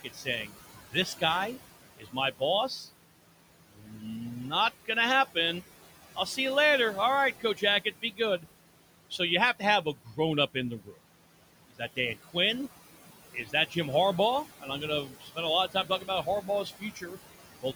saying, This guy is my boss. Not going to happen. I'll see you later. All right, Coach Hackett, be good. So you have to have a grown up in the room. Is that Dan Quinn? Is that Jim Harbaugh? And I'm going to spend a lot of time talking about Harbaugh's future both